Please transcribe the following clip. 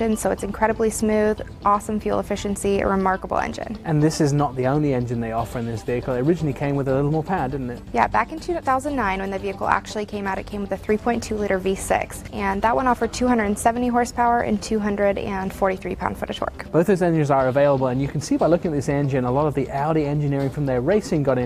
so it's incredibly smooth, awesome fuel efficiency, a remarkable engine. And this is not the only engine they offer in this vehicle. It originally came with a little more power, didn't it? Yeah, back in 2009 when the vehicle actually came out, it came with a 3.2 liter V6, and that one offered 270 horsepower and 243 pound-foot of torque. Both those engines are available, and you can see by looking looking at this engine, a lot of the Audi engineering from their racing got in